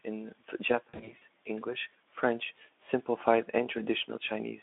in Japanese, English, French, Simplified and Traditional Chinese.